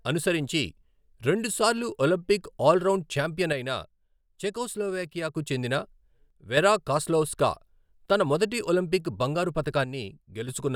అనుసరించి రెండుసార్లు Olympic all round champion అయిన చెకోస్లోవేకియాకు చెందిన వెరా కాస్లావ్స్కా, తన మొదటి ఒలింపిక్ బంగారు పతకాన్ని గెలుచుకున్నప్పుడు